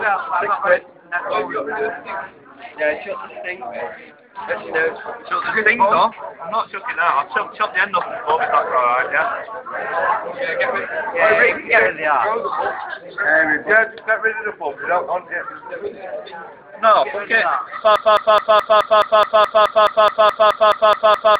up. Oh, you got to Yeah, chop the thing off. the thing off? I'm not chucking that. I've chucked chop the end off before, alright, yeah? Yeah, get rid of yeah, yeah, get rid of the arm. Um, yeah, just get rid of the bump. You don't want it. No, Okay. it.